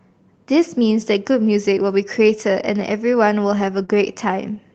this means that good music will be created and that everyone will have a great time